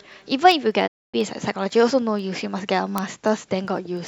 even if you get in psychology also no use you must get a master then got use